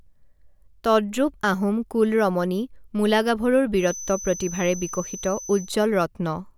তদ্ৰুপ আহোম কুল ৰমনী মূলা গাভৰুৰ বীৰত্ব প্ৰতিভাৰে বিকসিত উজ্জ্বল ৰত্ন